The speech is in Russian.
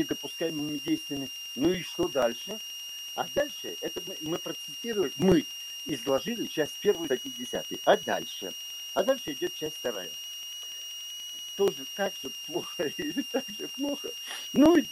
недопускаемыми действиями. Ну и что дальше? А дальше, это мы, мы процитировали, мы изложили часть первую статьи 10. А дальше? А дальше идет часть вторая. Тоже так же плохо и так же плохо. Ну и